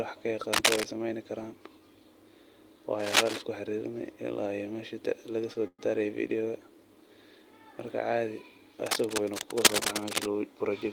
kayaqanan wey sameyni karan, wayaro aya laiskuxarinin ila mesha lagasodaraye vediyowka marka caadi asago ween ayu kusobaxa mesha lagaborojegareye.